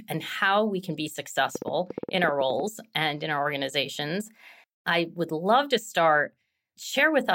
and how we can be successful in our roles and in our organizations. I would love to start. Share with